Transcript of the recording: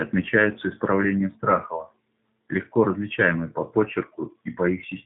отмечаются исправления Страхова, легко различаемые по почерку и по их